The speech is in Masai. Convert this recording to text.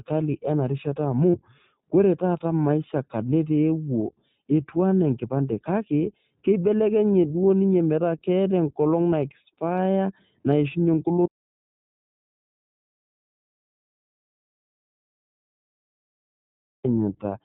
amu ore enarishata amu ,ore taata maisha card eewuo etiu enaa enkipande kake eibelekenye duo ninye metaa keeta enkolong nai expire naishunye nkolongi enkibelekenyata